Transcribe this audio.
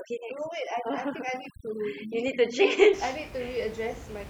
no wait I I think I need to re~ re~ I need to readjust my